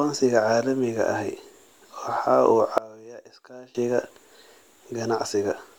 Aqoonsiga caalamiga ahi waxa uu caawiyaa iskaashiga ganacsiga.